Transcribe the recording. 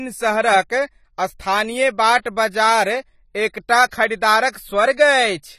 Minh सहरक स्थानीय बाट बजार एकटा खरीदारक स्वर्ग अछि।